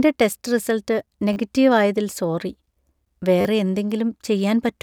Test result negative ആയതിൽ sorry. വേറെ എന്തെങ്കിലും ചെയ്യാൻ പറ്റോ